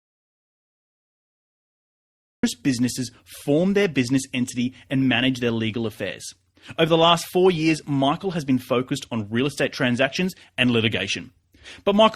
businesses form their business entity and manage their legal affairs. Over the last four years, Michael has been focused on real estate transactions and litigation. But, Michael,